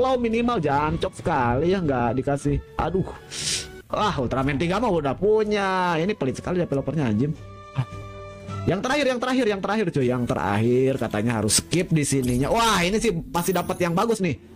Claw minimal jancok sekali ya nggak dikasih. Aduh. Wah, Ultraman 3 mah udah punya. Ini pelit sekali pelopernya anjim. Yang terakhir, yang terakhir, yang terakhir cuy, yang terakhir katanya harus skip di sininya. Wah, ini sih pasti dapat yang bagus nih.